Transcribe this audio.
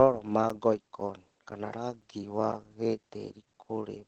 ma ngoikoni kana rangi wa gĩtĩĩri kũrĩ